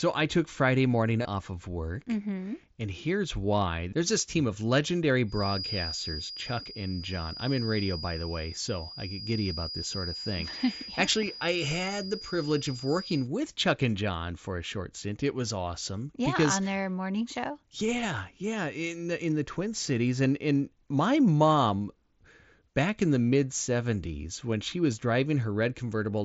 So, I took Friday morning off of work. Mm-hmm. And here's why there's this team of legendary broadcasters, Chuck and John. I'm in radio, by the way, so I get giddy about this sort of thing. yeah. Actually, I had the privilege of working with Chuck and John for a short stint. It was awesome. Yeah, because, on their morning show? Yeah, yeah, in the, in the Twin Cities. And, and my mom back in the mid 70s when she was driving her red convertible